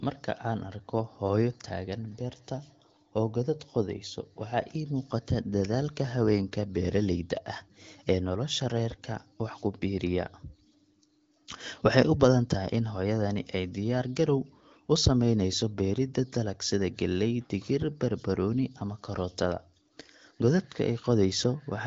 Marka aan arko hooyo taagan beerta oo godad qodayso, waxa ii muuqata dadaalka haweenka beeraleyda ah ee nolosha reerka wax ku biiriya. Waxay u badan tahay in hooyadani ay diyaar garow u sameyneyso beeridda dalag, sida galley, digir, barbarooni ama karootada. Godadka ay qodayso waxaa